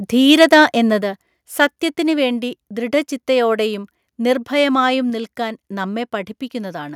ധീരത എന്നത് സത്യത്തിന് വേണ്ടി ദൃഢചിത്തയോടെയും നിര്ഭയമായും നില്ക്കാന്‍ നമ്മെ പഠിപ്പിക്കുന്നതാണ്.